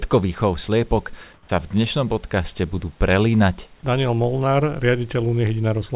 klietkových chov sliepok sa v dnešnom podcaste budú prelínať. Daniel Molnár, riaditeľ Únie Hydinaro